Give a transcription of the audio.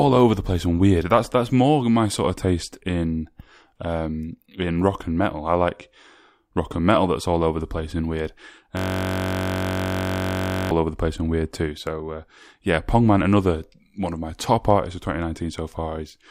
all over the place and weird. That's that's more my sort of taste in um, in rock and metal. I like rock and metal that's all over the place and weird. all over the place and weird too. So uh, yeah, Pongman, another one of my top artists of 2019 so far, is